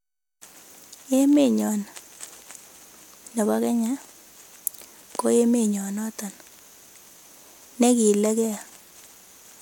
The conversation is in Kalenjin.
Emenyon nebo Kenya ko emenyon noton ne igileke